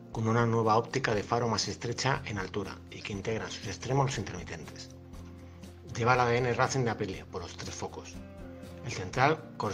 con una nueva óptica de faro más estrecha en altura y que integra en sus extremos los intermitentes. Lleva el ADN Racing de Aprilia por los tres focos. El central